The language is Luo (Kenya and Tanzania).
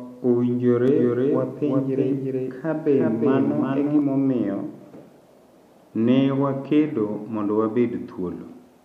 owinjore wapenjre ka be mano e gimomiyo ne wakedo mondo wabed thuolo?